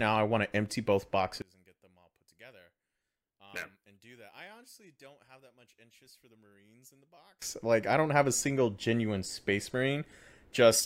now, I want to empty both boxes and get them all put together. Um, yeah. and do that. I honestly don't have that much interest for the Marines in the box. Like, I don't have a single genuine Space Marine. Just